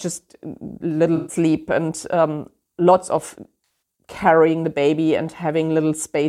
just little sleep and um, lots of carrying the baby and having little space